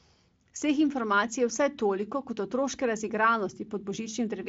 Vseh informacij je vsaj toliko kot otroške razigranosti pod božičnim